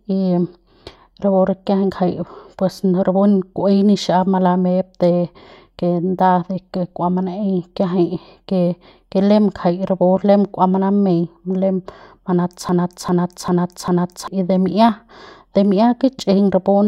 y rapu re kiajai jai pus rapu ku'uei nixap malamep de ke nda de kua manaei kiajai ke ke lem ngjai rapu lem kua manamei lem manatsjau y de mi'ia de mi'ia kichjiñ rapu